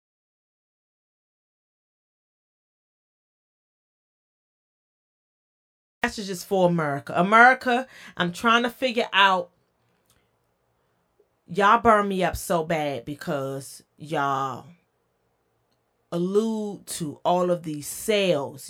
message is for America. America, I'm trying to figure out y'all burn me up so bad because y'all allude to all of these sales.